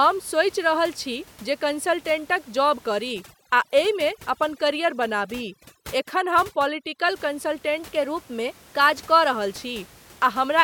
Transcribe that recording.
हम सोचि रहल छी जे कंसलटेंटक जॉब करी आ एहिमे अपन करियर बनाबी, एखन हम पोलिटिकल कंसलटेंट के रूपमे काज कऽ रहल छी आ हमरा